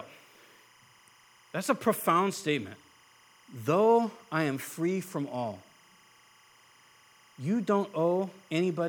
That's a profound statement. Though I am free from all, you don't owe anybody